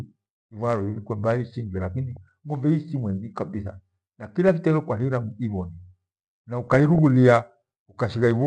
mpaka ivilwe mbai ichichwe ng’umbe iichi niweni kabitha na kila kitendo kwa hira ikiboni na ukaivushudia ukashigha